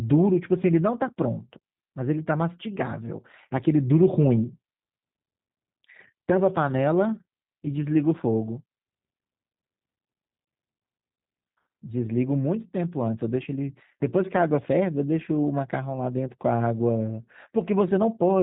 duro, tipo assim, ele não tá pronto, mas ele tá mastigável, É aquele duro ruim. Tampa a panela e desliga o fogo. Desligo muito tempo antes. Eu deixo ele. Depois que a água ferve, eu deixo o macarrão lá dentro com a água. Porque você não pode